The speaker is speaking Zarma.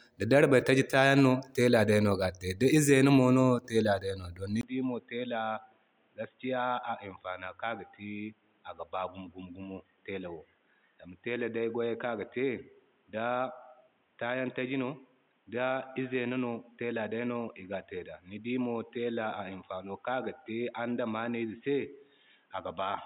Da darbay taji taayan no iŋga dayno gan te da izenimono tela dayno gan te. To ni di mo tela gaskiya imfano kan aga te aga ba gumo gumo tela wo zama tela de gwayay kan aga te da taayan taji no da izeno no tela day no iga te da. Ni dii mo tela wo a imfano kan aga te andameyze se aga baa,